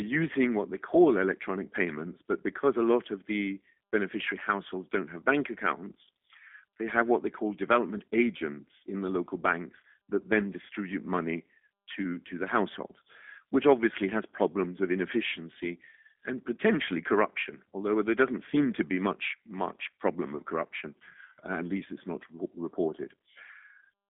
using what they call electronic payments, but because a lot of the beneficiary households don't have bank accounts, they have what they call development agents in the local banks that then distribute money to, to the households, which obviously has problems of inefficiency and potentially corruption, although there doesn't seem to be much, much problem of corruption. Uh, at least it's not reported.